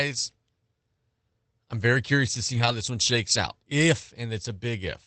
I'm very curious to see how this one shakes out. If, and it's a big if,